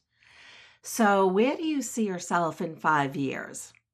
So, where do you see yourself in five years?